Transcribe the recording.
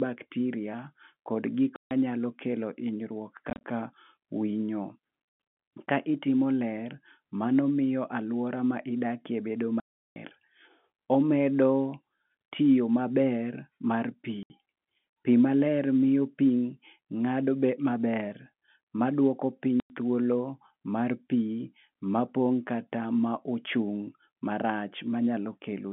bacteria kod gik manyalo kelo hinyruok kaka winyo. Ka itimo ler mano miyo aluora ma idake bedo maler. Omedo tiyo maber mar pii. Pii maler miyo piny ngado maber maduoko piny thuolo mar pii ma pong kata ma ochung marach manyalo kelo